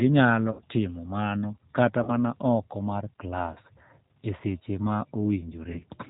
ginyalo timo mano kata mana oko mar klas e seche ma owinjore.